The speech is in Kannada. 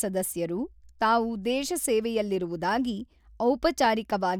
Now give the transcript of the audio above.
ಸದಸ್ಯರು ತಾವು ದೇಶ ಸೇವೆಯಲ್ಲಿರುವುದಾಗಿ ಔಪಚಾರಿಕವಾಗಿ